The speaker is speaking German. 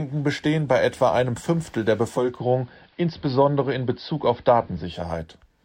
bestehen bei etwa einem Fünftel der Bevölkerung insbesondere in Bezug auf Datensicherheit.